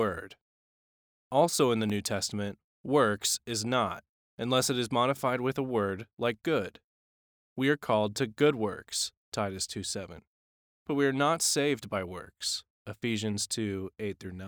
word. Also in the New Testament, works is not, unless it is modified with a word like good. We are called to good works, Titus 2 7. But we are not saved by works, Ephesians 2 8 through